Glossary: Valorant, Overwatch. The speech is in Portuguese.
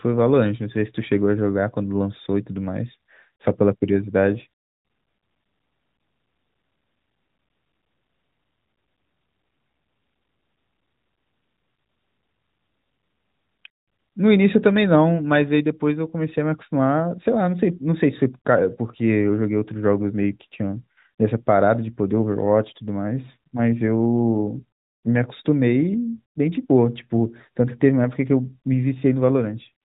foi Valorant. Não sei se tu chegou a jogar quando lançou e tudo mais, só pela curiosidade. No início eu também não, mas aí depois eu comecei a me acostumar, sei lá, não sei, não sei se foi por ca- porque eu joguei outros jogos meio que tinham dessa parada de poder Overwatch e tudo mais, mas eu me acostumei bem de boa, tipo, tanto que teve uma época que eu me viciei no Valorant.